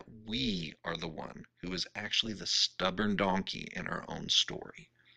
we are the one who is actually the stubborn donkey in our own story.